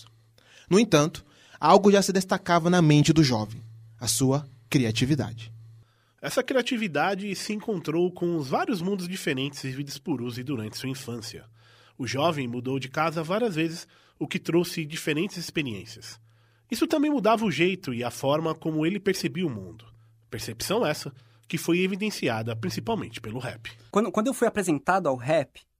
No entanto, algo já se destacava na mente do jovem: a sua criatividade. Essa criatividade se encontrou com os vários mundos diferentes vividos por Uzi durante sua infância. O jovem mudou de casa várias vezes, o que trouxe diferentes experiências. Isso também mudava o jeito e a forma como ele percebia o mundo. Percepção essa que foi evidenciada principalmente pelo rap. Quando, quando eu fui apresentado ao rap,